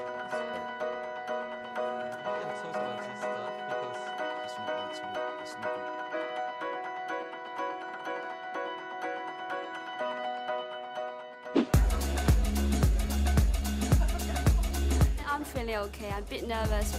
I'm feeling okay, I'm a bit nervous.